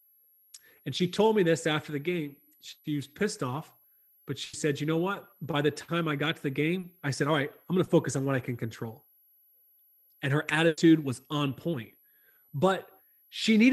And she told me this after the game. She was pissed off, but she said, you know what? By the time I got to the game, I said, all right, I'm gonna focus on what I can control. And her attitude was on point. But she